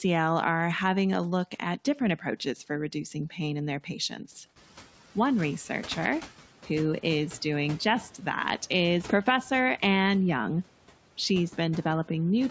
UCL are having a look at different approaches for reducing pain in their patients. One researcher who is doing just that is Professor Anne Young. She's been developing new